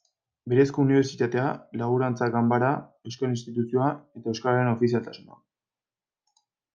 Berezko unibertsitatea, Laborantza Ganbara, Euskal Instituzioa eta euskararen ofizialtasuna.